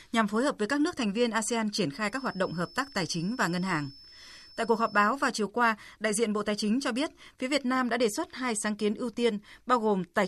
nhằm phối hợp với các nước thành viên ASEAN triển khai các hoạt động hợp tác tài chính và ngân hàng. Tại cuộc họp báo vào chiều qua, đại diện Bộ Tài chính cho biết, phía Việt Nam đã đề xuất hai sáng kiến ưu tiên, bao gồm tài